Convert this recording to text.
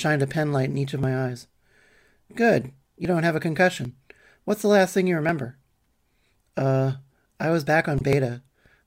shined a penlight in each of my eyes. Good. You don't have a concussion. What's the last thing you remember? Uh, I was back on beta